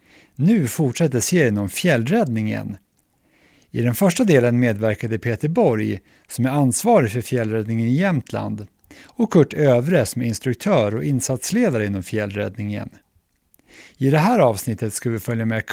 Nu fortsätter serien om fjällräddningen. I den första delen medverkade Peter Borg, som är ansvarig för fjällräddningen i Jämtland, och Kurt Övre som är instruktör och insatsledare inom fjällräddningen. I det här avsnittet ska vi följa med